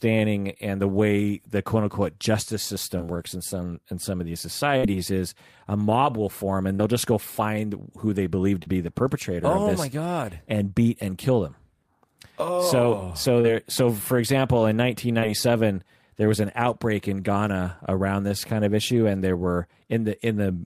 and the way the quote unquote justice system works in some in some of these societies is a mob will form and they'll just go find who they believe to be the perpetrator. Oh of this my god! And beat and kill them. Oh. So so there so for example in 1997 there was an outbreak in Ghana around this kind of issue and there were in the in the